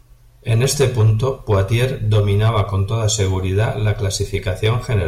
En este punto Pottier dominaba con toda seguridad la clasificación general.